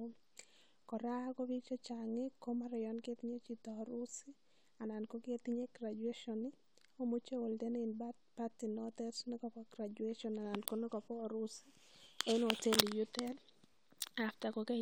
Kora ko biik chechang komara yan ketinye chito harusi anan ko ketinye graduation omuche oyaen party inotet nekobo graduation anan ko nekobo harusi en hoteli yutet after